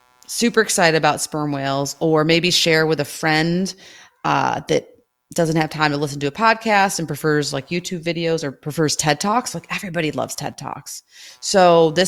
super excited about sperm whales, or maybe share with a friend uh, that doesn't have time to listen to a podcast and prefers like YouTube videos or prefers TED Talks. Like everybody loves TED Talks. So this